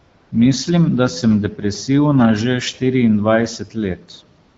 Mislim, da sem depresivna že štiriindvajset let.